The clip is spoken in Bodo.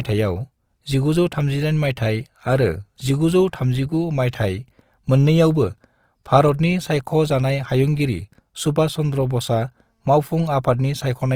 मायथाइयाव, 1938 मायथाइ आरो 1939 मायथाइ मोननैआवबो भारतनि सायख' जानाय हायुंगिरि सुभाष चंद्र ब'सआ मावफुं आफादनि सायख'नायाव